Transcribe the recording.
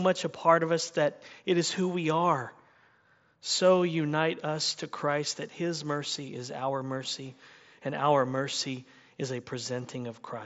much a part of us that it is who we are. So unite us to Christ that his mercy is our mercy, and our mercy is a presenting of